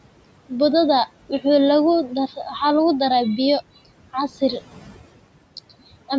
Budada waxaa lagu daraa biyo, casiir,